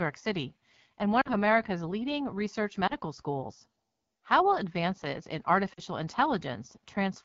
York City, and one America's leading research medical schools. How will advances in artificial intelligence transform